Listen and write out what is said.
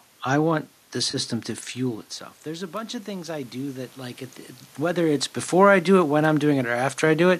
I want the system to fuel itself. There's a bunch of things I do that like whether it's before I do it, when I'm doing it or after I do it,